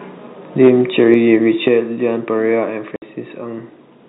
Lim Cherng Yih Richard Leon Perera and Francis Ng